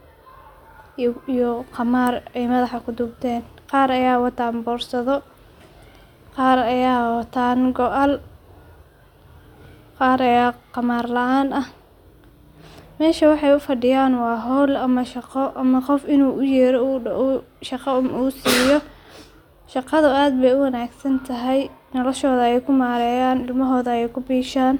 iyo qamar aay madaxa kudubten, qaar aya watan borsado qar aya watan go'aal, qar aya qamar laan ah, mesha waxay ufadiyan waa hol ama shaqo qoof inu uyero shaqa uun usiyo, shaqada aad bay uwagsntahay noloshoda ayay kumareyan ilmahoda ayay kubishan.